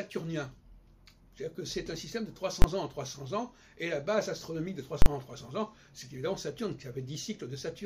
saturnien. C'est-à-dire que c'est un système de 300 ans en 300 ans, et la base astronomique de 300 ans en 300 ans, c'est évidemment Saturne, qui avait 10 cycles de Saturne.